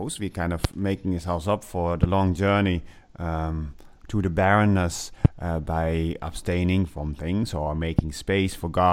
suppose we're kind of making ourselves up for the long journey um, to the barrenness uh, by abstaining from things or making space for God